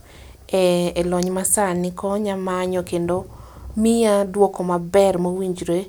lony ma sani konya manyo kendo miya duoko maber mowinjore